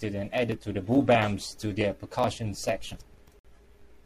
and added the boobams to their percussion sections.